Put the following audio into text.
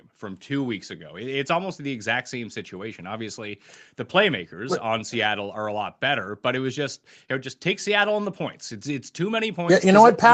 from two weeks ago. It's almost the exact same situation. Obviously, the playmakers on Seattle are a lot better, but it was just, it just take Seattle on the points. It's it's too many points. Yeah, you know what, Pat?